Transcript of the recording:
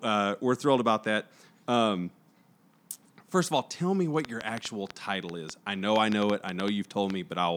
uh, we're thrilled about that. Um, first of all, tell me what your actual title is. I know I know it. I know you've told me, but I will